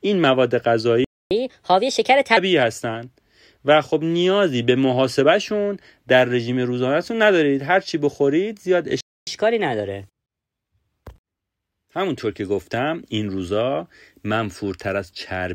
این مواد غذایی حاوی شکر طبیعی هستند و خب نیازی به محاسبهشون در رژیم روزانهتون ندارید هرچی بخورید زیاد اشکالی نداره همونطور که گفتم این روزا منفورتر از چربی